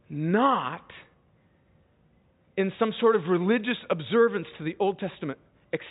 Not in some sort of religious observance to the Old Testament